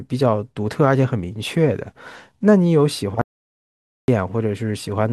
比较独特，而且很明确的。那你有喜欢演，或者是喜欢